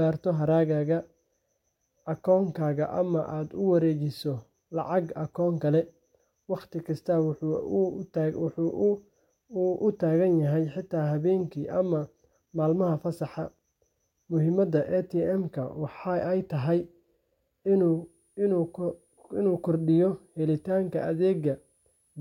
baarto hadhaaga akoonkaaga, ama aad u wareejiso lacag akoon kale, waqti kasta oo aad u baahato – xitaa habeenkii ama maalmaha fasaxa ah. Muhiimadda ATM-ka waxa ay tahay inuu kordhiyo helitaanka adeegyada